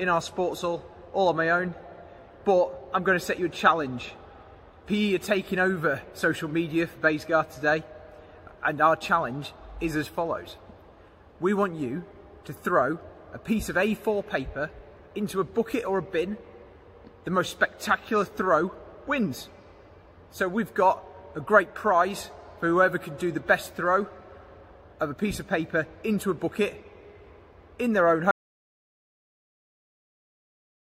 in our sports hall, all on my own, but I'm going to set you a challenge. PE are taking over social media for Baysgarth today, and our challenge is as follows. We want you to throw a piece of A4 paper into a bucket or a bin. The most spectacular throw wins. So we've got a great prize for whoever can do the best throw of a piece of paper into a bucket in their own